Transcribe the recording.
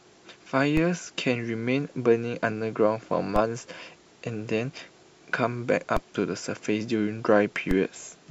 fires can remain burning underground for months and then come back up to the surface during dry periods